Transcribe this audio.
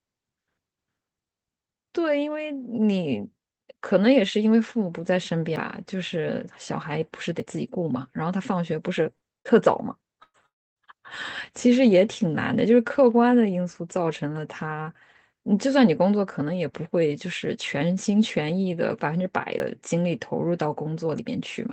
对，因为你可能也是因为父母不在身边吧，就是小孩不是得自己顾嘛，然后他放学不是特早嘛，其实也挺难的，就是客观的因素造成了他，你就算你工作，可能也不会就是全心全意的百分之百的精力投入到工作里面去嘛。